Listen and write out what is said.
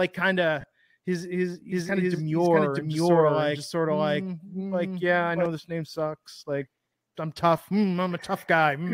like kind of his his he's kind of demure and just sort of like mm, like yeah, I know this name sucks. Like I'm tough. Mm, I'm a tough guy. Mm,